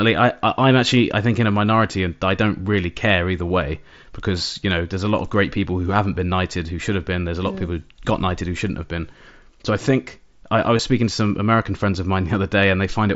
I, I, am actually, I think, in a minority, and I don't really care either way because you know there's a lot of great people who haven't been knighted who should have been. There's a lot of people who got knighted who shouldn't have been. So I think I, I, was speaking to some American friends of mine the other day, and they find it